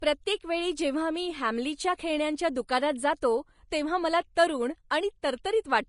प्रत्येक वेळी जेव्हा मी हॅमलीच्या खेळण्यांच्या दुकानात जातो तेव्हा मला तरुण आणि तरतरीत